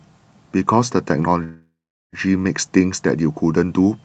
because the technology makes things that you couldn't do